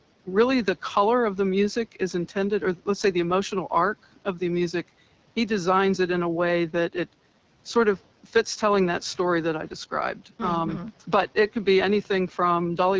really, the color of the music is intended, or let's say the emotional arc of the music, he designs it in a way that it sort of fits telling that story that I described. Um, mm-hmm. Um, but it could be anything from Dolly